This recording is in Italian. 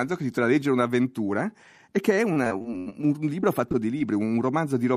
che si intitola Leggere un'avventura e che è una, un, un, libro fatto di libri, un romanzo di